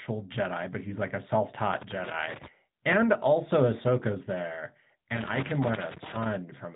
actual Jedi, but he's like a self taught Jedi. And also Ahsoka's there. And I can learn a ton from